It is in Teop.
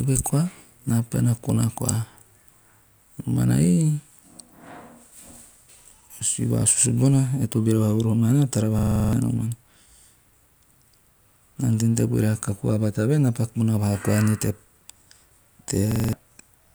eve koa, mena pa pahena kona koa, nomana ei, osi vasusu bona, ge to beera vavaha vomaa rroho naa, na taara vaha naa nomara. Naa na ante nom tea vurahe a kaku aba tabae naapa kona